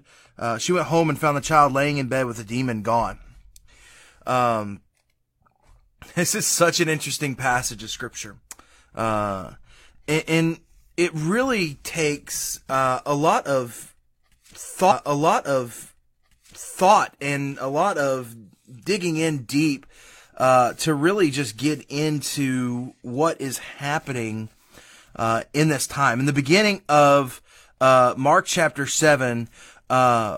uh, she went home and found the child laying in bed with the demon gone. Um, This is such an interesting passage of scripture. Uh, and, and it really takes uh, a lot of thought and a lot of digging in deep uh, to really just get into what is happening uh, in this time. In the beginning of uh, Mark chapter 7, uh,